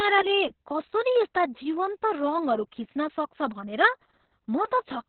क्यामेराले कसरी यस्ता जीवन्त रङहरू खिच्न सक्छ भनेर म त